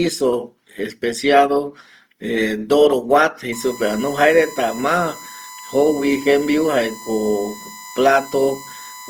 guiso especiado dorguad jei supevano jaereta ma jouvi jembiu jaeko plato